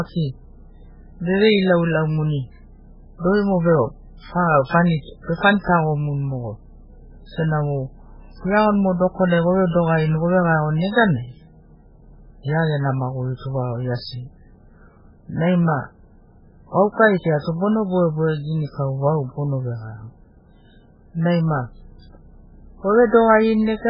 maki bevei ilauilaumuni dori mo befag befani tagomuni mogo sena mo eagoni mo dokonai ovedogarini ovegaragoni neganai gia gena maguri tu varau ea senisini nai ma gauka ekirato bono bogeboge ginikau vau bono vegarago nai ma ovedogarini